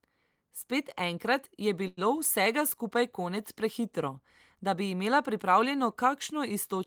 Spet enkrat je bilo vsega skupaj konec prehitro, da bi imela pripravljeno kakšno